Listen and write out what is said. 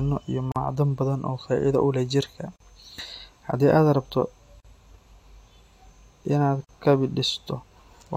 iyo macdan badan oo faa'iido u leh jirka. Haddii aad rabto inaad kabidhiso,